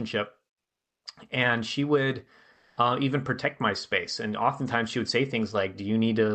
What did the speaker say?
And she would uh, even protect my space. And oftentimes she would say things like, "Do you need to